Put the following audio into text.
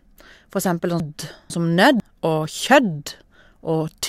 For eksempel sånn som nedd og kjødd og